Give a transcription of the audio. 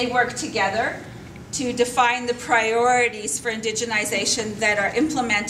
work together to define the priorities for indigenization that are implemented